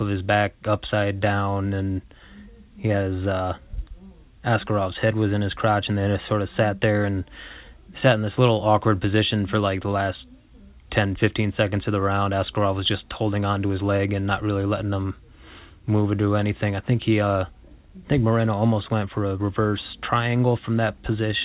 of his back upside down and he has uh Askarov's head was in his crotch and then it sort of sat there and sat in this little awkward position for like the last 10 15 seconds of the round. Askarov was just holding on to his leg and not really letting him move or do anything. I think he uh I think Moreno almost went for a reverse triangle from that position